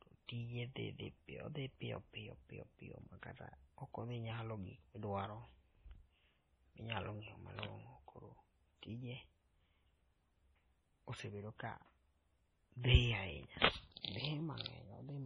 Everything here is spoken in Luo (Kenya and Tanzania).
to tije dhi odhi piyopiyo piyopi ma kata ok odhi nyalo gik ma idwaro ma inyal ng'iewo malong'o koro tije osebedo kadhi ahinya, dhi mang'eny odhi